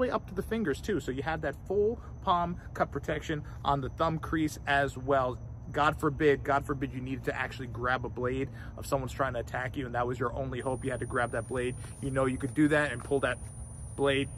way up to the fingers too. So you have that full palm cut protection on the thumb crease as well. God forbid, God forbid you needed to actually grab a blade if someone's trying to attack you and that was your only hope, you had to grab that blade. You know you could do that and pull that blade